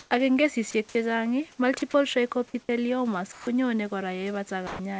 Ak, en kesiisyek chechaang', multiple trichoepitheliomas konyoone kora yee bata kanyaayet.